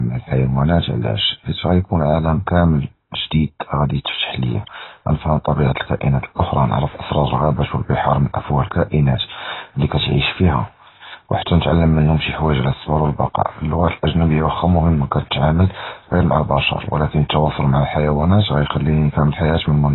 מַעַ הַחַיַוַאנַאת, עַלַאש? חִית גִיר קוֹל עָלַם קַאמֶל גְּדִיד גַּאדִי יִתְפַתַח לִיָּא, גִנְפְהַם טַבִיעַת הַקָּאִינַאת הָאַחְרָה, נַעְרַף אֻסְרַאר הַגְּ'אבָּאת וְהַבַּחַאר מִן אַפוּא הַקָּאִינַאת לִי קִתְעַיש פִיהָ, וְחַתַּּא נִתְעַלַּם מִןְהוּם שִי חַוַאיְג עַל הַצַּבְּר וְהַבִּקָּאא, הַלּוּגוֹת הַאִזְ'נִיבִיָּה וְלָקִין מֻهِמָּה קִתְתַעַמַל גִיר מַעַ הַבַּשַר, וְלָקִין הַתְּוַאסְל מַעַ הַחַיַוַאנַאת קִיְכַלִינִי נִפְהַם הַחַיַאת מִן